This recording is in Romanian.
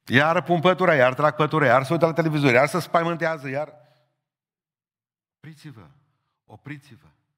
Iar pun pătura, iar trag pătura, iar se uite la televizor, iar se spaimântează, iar... Opriți-vă, opriți-vă.